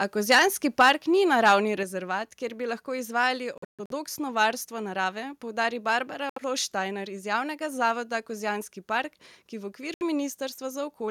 A Kozjanski park ni naravni rezervat, kjer bi lahko izvajali ortodoksno varstvo narave, poudari Barbara Ploštajner iz javnega zavoda Kozjanski park, ki v okviru ministrstva za okolje